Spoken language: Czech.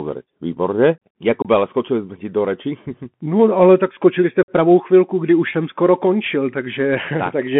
pozrieť. Výborně. Jakub, ale skočili sme ti do reči. no, ale tak skočili jste v pravou chvíľku, kdy už jsem skoro končil, takže, tak, takže